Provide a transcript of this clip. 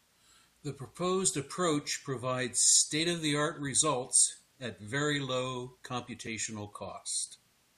The proposed approach provides state-of-the-art results at very low computational cost.